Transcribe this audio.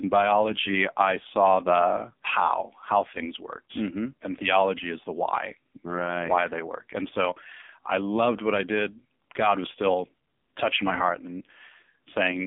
in biology, I saw the how, how things worked. Mm-hmm. And theology is the why, right. why they work. And so I loved what I did. God was still touching my heart and saying,